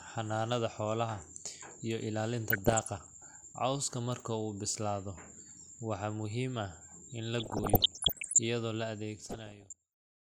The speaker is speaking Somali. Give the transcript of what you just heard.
xananada xolaha iyo illalinta daaqa, cooska Marka uu bislaado waxaa muhiim ah in la goyo iyado la adeegsanayo